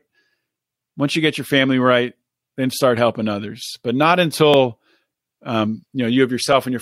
Once you get your family right, then start helping others. But not until um, you know you have yourself and your